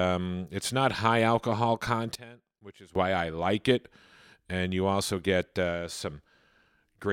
um, it's not high alcohol content, which is why I like it. And you also get uh, some great